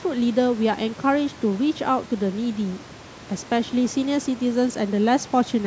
leader we are encouraged to reach out to the needy especially senior citizens and the less fortunate